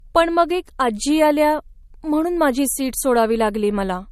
पण मग एक आजी आल्या म्हणून माझी सीट सोडावी लागली मला.